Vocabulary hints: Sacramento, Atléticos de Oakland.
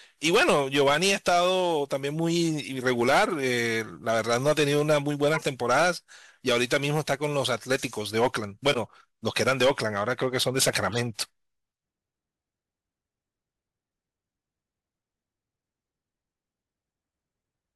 Y bueno, Giovanni ha estado también muy irregular, eh, la verdad no ha tenido unas muy buenas temporadas y ahorita mismo está con los Atléticos de Oakland. Bueno, los que eran de Oakland, ahora creo que son de Sacramento.